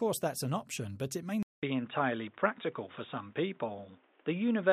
course, that's an option, but it may not be entirely practical for some people. The University